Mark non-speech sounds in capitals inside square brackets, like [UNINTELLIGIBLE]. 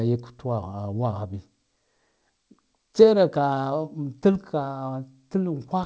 yik “wagha-wagha” bi tseraka [HESITATION] [UNINTELLIGIBLE] lalan